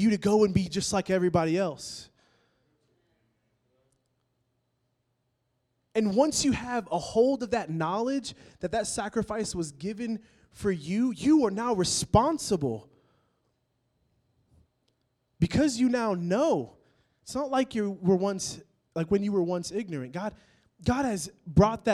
you to go and be just like everybody else. And once you have a hold of that knowledge that that sacrifice was given for you, you are now responsible because you now know. It's not like you were once, like when you were once ignorant. God, God has brought that